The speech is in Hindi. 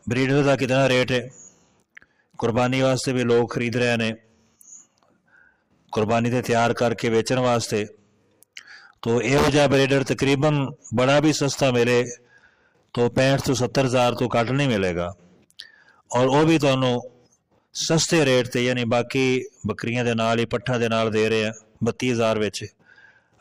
ब्रीडर का कितना रेट है कुरबानी वास्ते भी लोग खरीद रहे हैं कुरबानी से तैयार करके ਵੇਚਣ वास्ते तो योजा ब्रीडर तकरीबन बड़ा भी सस्ता मिले तो पैंठ तो सत्तर हज़ार तो घट नहीं मिलेगा और वह भी तो सस्ते रेट से यानी बाकी बकरिया के नाल ही पट्ठा के नाल दे रहे हैं बत्ती हज़ार